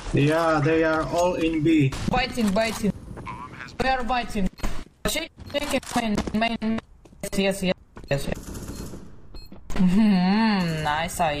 Yeah, they are all in B. Biting, biting. We are biting. taking main, main. Yes, yes, yes, yes. -hmm, nice, I